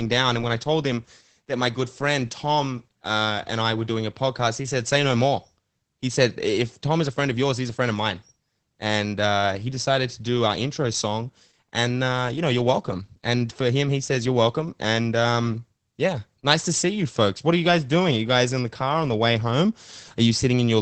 down. And when I told him that my good friend Tom uh, and I were doing a podcast, he said, Say no more. He said, If Tom is a friend of yours, he's a friend of mine. And uh, he decided to do our intro song. And, uh, you know, you're welcome. And for him, he says, You're welcome. And, um, yeah, Nice to see you folks. What are you guys doing? Are you guys in the car on the way home? Are you sitting in your